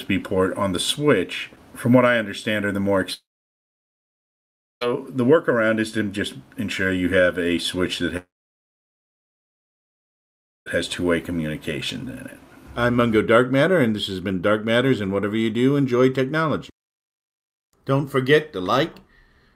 port on the switch, from what I understand, are the more expensive So the workaround is to just ensure you have a switch that has two-way communication in it. I'm Mungo Darkmatter, and this has been Dark Matters, and whatever you do, enjoy technology. Don't forget to like,